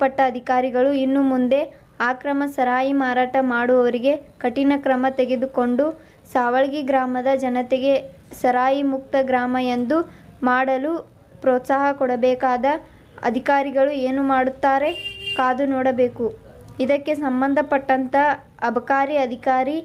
ಅಧಿಕಾರಿಗಳು ಇನ್ನು ಮುಂದೆ ಆಕ್ರಮ ಸರಾಯಿ ಮಾರಾಟ ಮಾಡುವವರಿಗೆ ಕಠಿಣ ಕ್ರಮ ತೆಗೆದುಕೊಂಡು ಸಾವಳ್ಗಿ ಗ್ರಾಮದ ಜನತೆಗೆ ಸರಾಯಿ ಮುಕ್ತ ಗ್ರಾಮ ಎಂದು ಮಾಡಲು ಪ್ರೋತ್ಸಾಹ ಕೊಡಬೇಕಾದ ಅಧಿಕಾರಿಗಳು ಏನು ಮಾಡುತ್ತಾರೆ ಕಾದು ನೋಡಬೇಕು ಇದಕ್ಕೆ ಸಂಬಂಧಪಟ್ಟಂತ ಅಬಕಾರಿ ಅಧಿಕಾರಿ